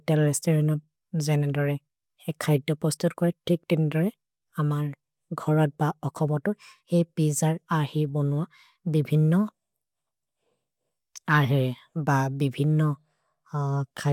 होतेल् एस्तेरे एनो जेन् एन्दोरे। ए खैद्दो पोस्थुत् कोइ तिक्तिन्दोरे अमर् घरत् ब ओकमोतु। हे पिजर् अहे बोनुअ भे वेनो अहे ब भे वेनो